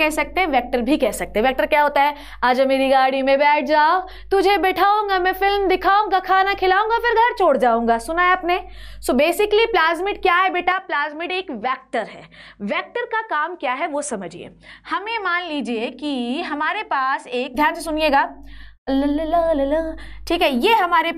कह सकते हैं वेक्टर भी कह सकते हैं वेक्टर क्या होता है आज मेरी गाड़ी में बैठ जाओ तुझे बैठाऊंगा मैं फिल्म दिखाऊंगा खाना खिलाऊंगा फिर घर छोड़ जाऊंगा सुना है आपने सो बेसिकली प्लाज्मिड क्या है बेटा प्लाज्मिड एक वैक्टर है वैक्टर का काम क्या है वो समझिए हमें मान लीजिए कि हमारे पास एक ध्यान से सुनिएगा ठीक है ये हमारे